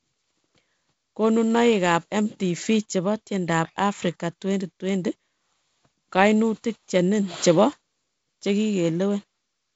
Konunoik ab MTV chebo tiendab Afrika 2020: Kainutik che nin chebo che kigilewen